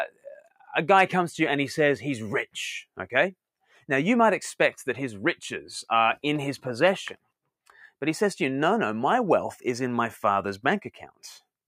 a guy comes to you and he says he's rich, okay? Now, you might expect that his riches are in his possession. But he says to you, No, no, my wealth is in my father's bank account.